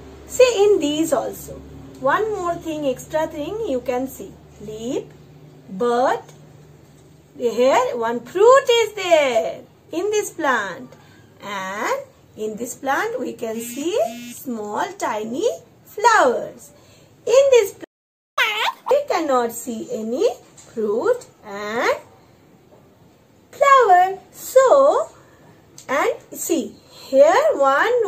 See, in these also. One more thing, extra thing you can see. Leaf, but here one fruit is there in this plant. And in this plant we can see small tiny flowers. In this plant we cannot see any fruit and flower. So, and see here one